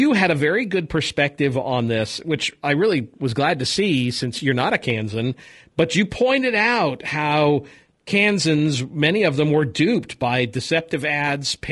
had a very good perspective on this, which I really was glad to see since you're not a Kansan, but you pointed out how Kansans, many of them were duped by deceptive ads paid